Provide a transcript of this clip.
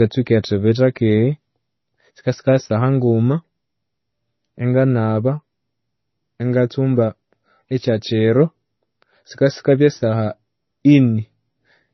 ingatsuka erithibitha keghe, sikasikabya saha nguma inganaba, ingatsumba ekyakyiro, sikasikabya saha ini,